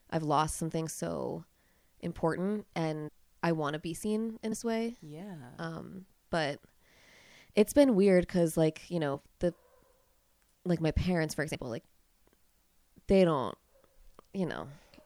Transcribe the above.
I've lost something so important and I want to be seen in this way. Yeah. Um, but it's been weird because, like, you know, the, like my parents, for example, like, they don't, you know,